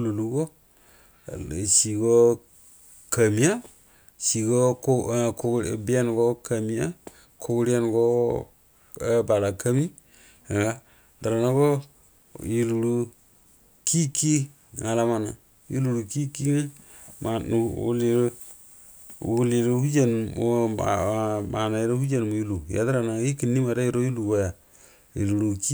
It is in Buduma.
kutalbugo shigo kamigo shigo biyango kamiya drango bala kami yuturu kii yulurə kii ki nga manai wujan ngə nga dərana ikunni mbədairo yulu gaya yuluru kii